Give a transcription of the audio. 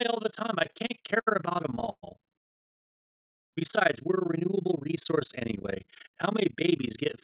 all the time. I can't care about them all. Besides, we're a renewable resource anyway. How many babies get